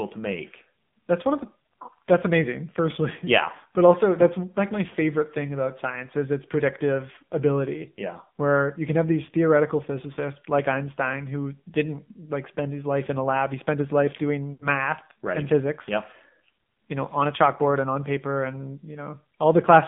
to make. That's one of the that's amazing firstly yeah but also that's like my favorite thing about science is its predictive ability yeah where you can have these theoretical physicists like einstein who didn't like spend his life in a lab he spent his life doing math right. and physics yep. you know on a chalkboard and on paper and you know all the classic